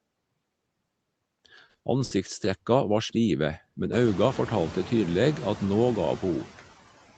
Ansiktstrekka var stive, men auga fortalte tydeleg at nå gav ho opp.